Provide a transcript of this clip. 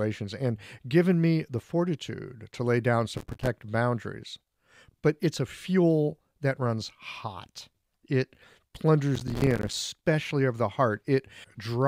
and given me the fortitude to lay down some protective boundaries. But it's a fuel that runs hot. It plunders the yin, especially of the heart. It